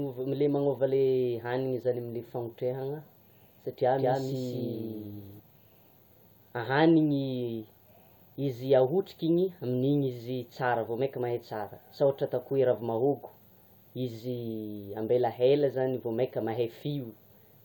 le magnova le hanina zany, le fagnotrehana satria misy haniny, izy ahotriky iny amin'iny izy tsara, vao maika mahay tsara, asa ohatra ataoko hoe ravi-mahôgo izy ambela hela zany vao maika mahay fio,